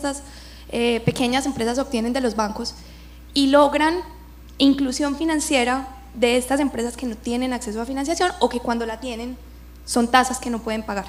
estas eh, pequeñas empresas obtienen de los bancos y logran inclusión financiera de estas empresas que no tienen acceso a financiación o que cuando la tienen son tasas que no pueden pagar.